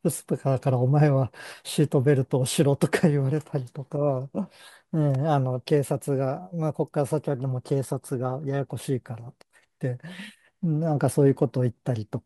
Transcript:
スプカーからお前はシートベルトをしろとか言われたりとか、うん、あの、警察が、まあ、こっから先はでも警察がややこしいからとか言って、なんかそういうことを言ったりと